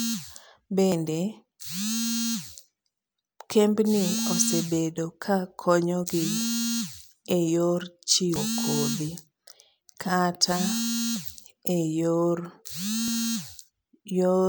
bende kembni osebedo kakonyogi e yor chiwo kodhi kata e yor, yor